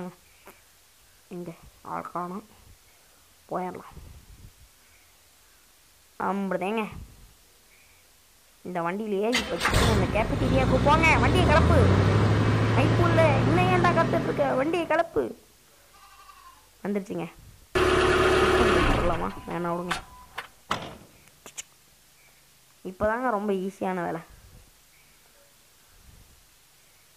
இங்கே ஆள் காணும் போயிடலாம் அப்படிதேங்க இந்த வண்டியிலேயே இப்போ இந்த கேபிட்டீரியாவுக்கு போங்க வண்டியை கலப்பு கைப்பூரில் இன்னும் ஏன்டா கற்றுட்ருக்க வண்டியை கலப்பு வந்துருச்சுங்க சொல்லலாமா வேணா விடுங்க இப்போதாங்க ரொம்ப ஈஸியான வேலை